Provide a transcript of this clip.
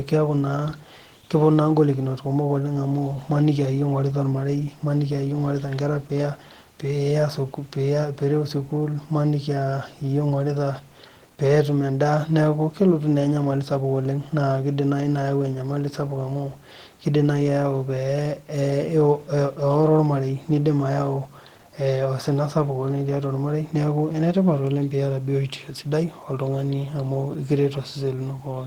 keaku na keponi naa ngolikinot kumok amu kelo ninepu aa iyie ingurita ormarei imaniki aayie ingurita nkera piya sukul imaniki aa iyie ingurita petum endaa neaku kelotu na enyamali oleng na kidim nai ina ayau enyamali sapuk amu kidim nai ayau peoro ormarei nidim nai ayau osina sapuk tiatua ormarei neaku enetipat oleng piata biotisho sidai oltungani amu ekiret tenkishui ino pookin.